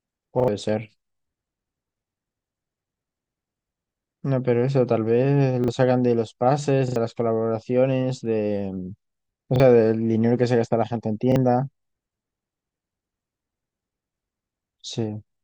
Puede ser. No, pero eso, tal vez lo sacan de los pases, de las colaboraciones, de... O sea, del dinero que se gasta la gente en tienda. Sí,